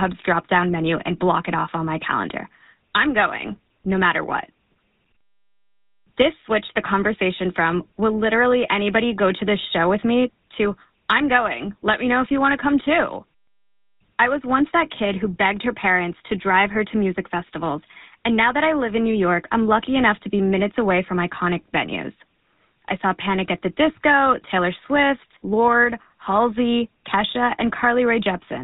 drop down menu and block it off on my calendar. I'm going, no matter what. This switched the conversation from, will literally anybody go to this show with me, to, I'm going. Let me know if you want to come too. I was once that kid who begged her parents to drive her to music festivals, and now that I live in New York, I'm lucky enough to be minutes away from iconic venues. I saw Panic at the Disco, Taylor Swift, Lorde, Halsey, Kesha, and Carly Rae Jepsen.